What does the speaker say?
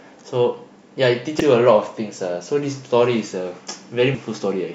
so ya it teaches you a lot of things ah so this story is a very meaningful story ah